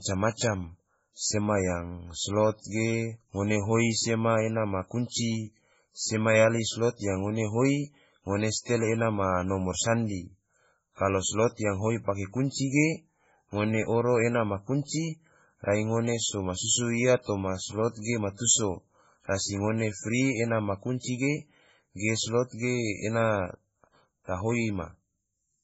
macam-macam, sema yang slot ge ngone hoi sema ena ma kunci, sema yali slot yang ngone hoi ngone stel ena ma nomor sandi, kalo slot yang hoi pake kunci ge, ngone oro ena ma kunci rai ngone so masusu ia toma slot ge ma tuso, rai ngone fri ena ma kunci ge, ge slot ge ena ta hoi ma.